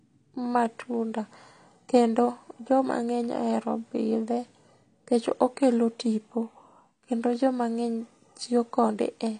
matunda, kendo joma ng'eny oero pidhe nkech okelo tipo. Kendo joma ng'eny tio kode e